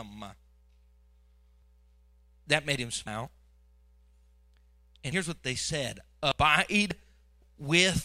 That made him smile. And here's what they said Abide with